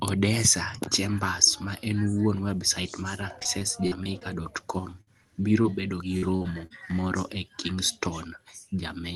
Odessa Chambers, ma en wuon websait mar accessjamaica.com, biro bedo gi romo moro e Kingston, Jamaica.